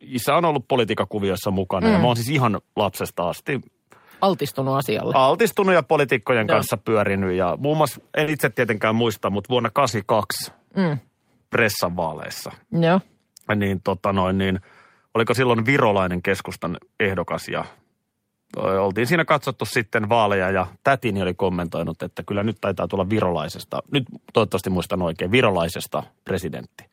isä on ollut politiikakuviossa mukana mm. ja mä oon siis ihan lapsesta asti Altistunut asialle. Altistunut ja poliitikkojen kanssa pyörinyt ja muun muassa, en itse tietenkään muista, mutta vuonna 82 mm. pressavaaleissa. Joo. Niin tota noin, niin oliko silloin virolainen keskustan ehdokas ja oltiin siinä katsottu sitten vaaleja ja tätini oli kommentoinut, että kyllä nyt taitaa tulla virolaisesta, nyt toivottavasti muistan oikein, virolaisesta presidentti.